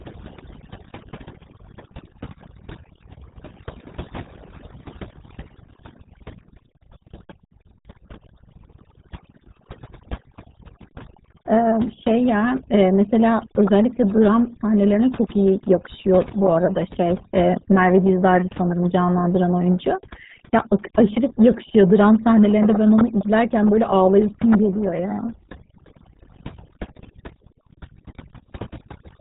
Ee, şey ya e, mesela özellikle dram sahnelerine çok iyi yakışıyor bu arada şey e, Merve Dizdar'dı sanırım canlandıran oyuncu. Ya ak- aşırı yakışıyor dram sahnelerinde ben onu izlerken böyle ağlayasım geliyor ya.